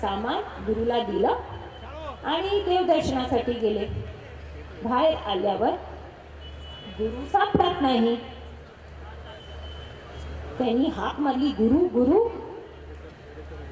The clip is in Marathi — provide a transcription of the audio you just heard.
सामान गुरुला दिलं आणि देवदर्शनासाठी गेले बाहेर आल्यावर गुरु सापडत नाही त्यांनी हाक मारली गुरु गुरु